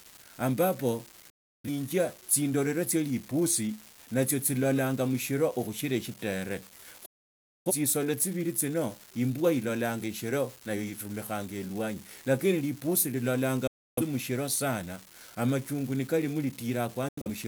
ampapo limanjia chindarula tsi pusi natsio tsilorangamushiro okhushira eshitere khutsilola tsibili tsina imbwa ilobanya shilo nayo ilikhonyanga elwanyi lakini lipusi liloranga mushiro